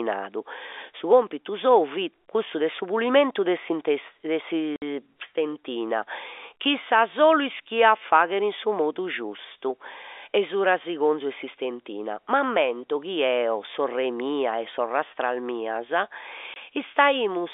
polchinadu, su compitu sou fit cussu de su pulimentu de de si istentina chi issa solu ischiat fagher in su modu giustu e su rasigonzu 'e s'istentina, m'ammento chi eo, sorre mia e mias istaimus